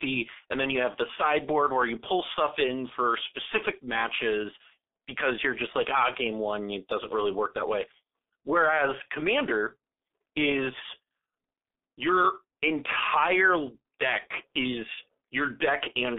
and then you have the sideboard where you pull stuff in for specific matches because you're just like, ah, game one, it doesn't really work that way. Whereas Commander is your entire deck is your deck and